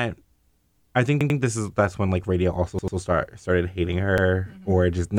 i think this is that's when like radio also start started hating her mm-hmm. or just